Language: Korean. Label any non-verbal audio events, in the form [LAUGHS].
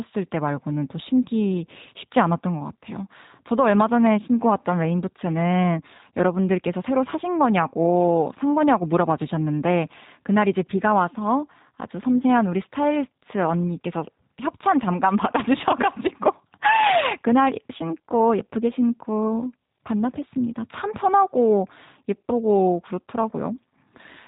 어렸을 때 말고는 또 신기 쉽지 않았던 것 같아요. 저도 얼마 전에 신고 왔던 레인부츠는 여러분들께서 새로 사신 거냐고, 산 거냐고 물어봐 주셨는데, 그날 이제 비가 와서 아주 섬세한 우리 스타일리스트 언니께서 협찬 잠깐 [LAUGHS] 받아주셔가지고. [LAUGHS] 그날 신고 예쁘게 신고 반납했습니다. 참 편하고 예쁘고 그렇더라고요.